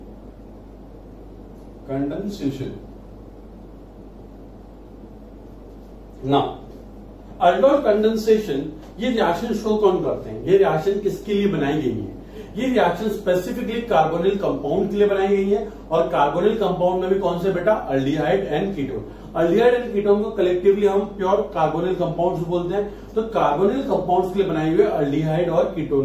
condensation ना aldol condensation ये reaction show कौन करते हैं ये रिएक्शन किसके लिए बनाई गई है ये रिएक्शन स्पेसिफिकली कार्बोनिल कंपाउंड के लिए बनाई गई है और कार्बोनिल कंपाउंड में भी कौन से बेटा aldehyde and ketone aldehyde and ketone को कलेक्टिवली हम प्योर कार्बोनिल कंपाउंड बोलते हैं तो कार्बोनिल कंपाउंड के लिए बनाए है अल्डीहाइड और कीटोन